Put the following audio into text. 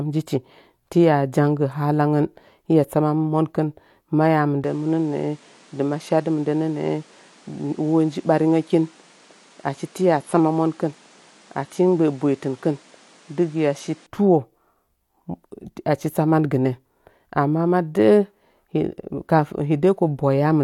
nji chi tiya janggə halangən hiya tsa monkɨn maya mɨndə mun nii nə’ə dima shadi mɨndənə nə’ə ulo nji ɓaringənkin achi tiya tsama monkɨn achi him gbə’ə boitrukɨn dɨgɨ ya dɨ tuwo achi tsaman gɨnə amma ma də’ə “kafin – hedeko boye